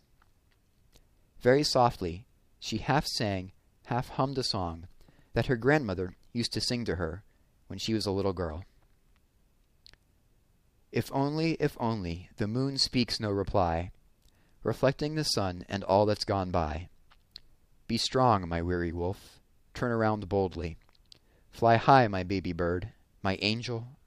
Very softly, she half sang, half hummed a song that her grandmother used to sing to her when she was a little girl. If only, if only, the moon speaks no reply, reflecting the sun and all that's gone by. Be strong, my weary wolf, turn around boldly. Fly high, my baby bird, my angel,